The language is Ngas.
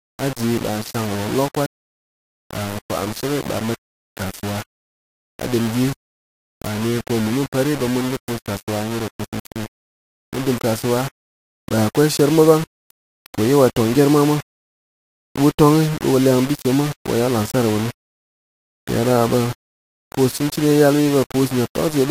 ghá ji be ghá be ghá shang nyok lok kwat be ghá fo am nshɨk be ghá met kasuwa a dɨm gyi be ghá ni menu mper be mun kɨ pus kasuwa nyi do pus cɨn cɨni, mu dɨm kasuwa be akwai sher mwa bang ko ye wa tong gyerm mwa mwa bu tong bu leng bice mwa ko ye kɨ lang sar wun, mpi dádaká be pus cɨn cɨni yal be pus ne pak ce